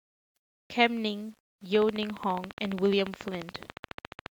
Kam Ning Yeo Ning Hong and William Flint